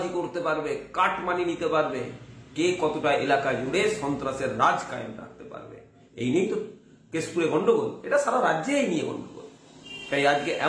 করতে পারবে কাটমানি নিতে পারবে কে কতটা এলাকা জুড়ে সন্ত্রাসের রাজ কায়েম রাখতে পারবে এই নিয়েই তো কেশপুরে গন্ডগোল এটা সারা রাজ্যে এই নিয়ে গন্ডগোল তাই আজকে